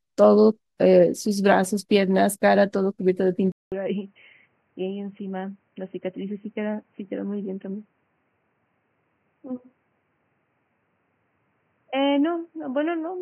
todo, eh, sus brazos, piernas, cara, todo cubierto de pintura y, y ahí encima las cicatrices sí queda, sí queda muy bien también. Mm. Eh, no, no, bueno, no,